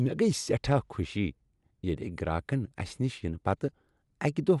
مےٚ گٔیہ سیٹھاہ خوشی ییٚلہِ أکۍ گراكن اسہِ نِش یِنہٕ پتہٕ اکہِ دۄہ